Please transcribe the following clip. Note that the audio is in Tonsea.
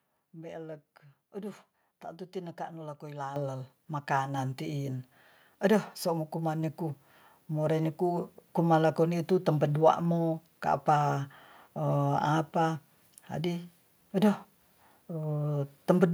mbeelek uduh tatu tinakaan lakoilalel makanan tiin adeh somo kumaneku moreneku kumalakonitu tampa duamo kaapa apa adih odoh tembedu